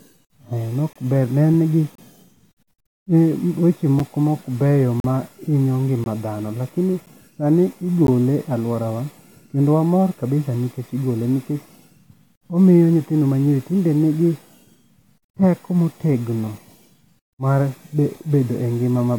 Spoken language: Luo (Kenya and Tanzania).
nok ber ne en gi weche moko mok beyo ma hinyo ngima dhano lakini sani igole e aluorawa kendo wamor kabisa[s] nikech igole nikech omiyo nyithindo ma nyiri tinde nigi teko ma otegno mar bedo e ngima